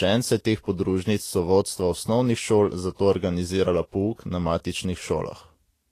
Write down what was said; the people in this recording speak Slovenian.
učence teh podružnic so vodstva osnovnih šol zato organizirala pouk na matičnih šolah.